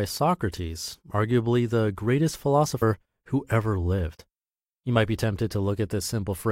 Socrates, arguably the greatest philosopher who ever lived. You might be tempted to look at this simple